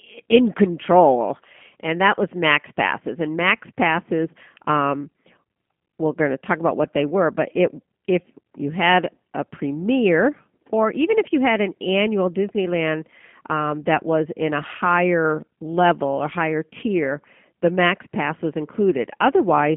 in control. And that was Max Passes. And Max Passes, um, we're going to talk about what they were, but it if you had a premiere or even if you had an annual Disneyland um, that was in a higher level or higher tier, the max pass was included. Otherwise,